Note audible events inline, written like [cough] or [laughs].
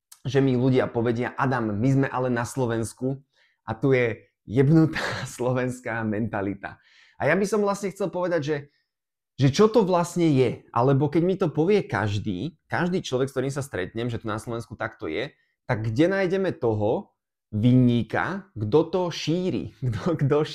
že mi ľudia povedia, Adam, my sme ale na Slovensku a tu je jebnutá [laughs] slovenská mentalita. A ja by som vlastne chcel povedať, že, že čo to vlastne je, alebo keď mi to povie každý, každý človek, s ktorým sa stretnem, že tu na Slovensku takto je, tak kde nájdeme toho vinníka, kto to šíri, [laughs] kto, kto